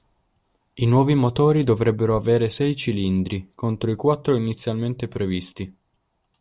I nuovi motori dovrebbero avere sei cilindri, contro i quattro inizialmente previsti.